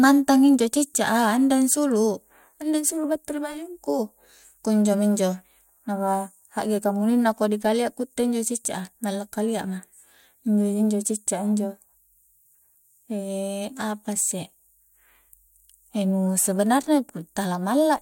Mantang injo cicca a anda ansulu-anda ansulu battu ri bajungku kunjo minjo hakge kamuninna kodi kalia ku itte injo cicca a malla kalia ma injo-ji injo cicca a injo, apasse e nu sebenarna tala malla